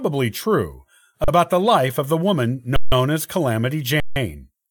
probably true, about the life of the woman known as Calamity Jane.